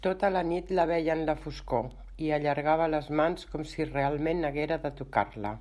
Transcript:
Tota la nit la veia en la foscor, i allargava les mans com si realment haguera de tocar-la.